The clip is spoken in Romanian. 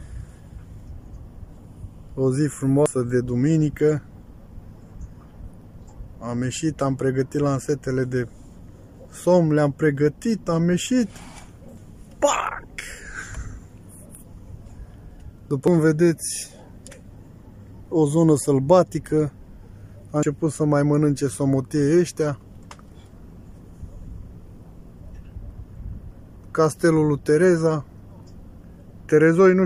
O zi frumoasă de duminică. Am ieșit, am pregătit lansetele de Som le-am pregătit, am ieșit pac! După cum vedeți, o zonă sălbatică, a început să mai mănânce somotie ăștia. Castelul lui Tereza, Terezoi nu